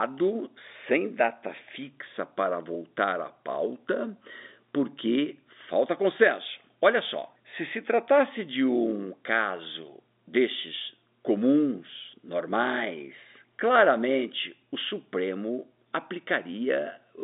sem data fixa para voltar à pauta, porque falta consenso. Olha só, se se tratasse de um caso destes comuns, normais, claramente o Supremo aplicaria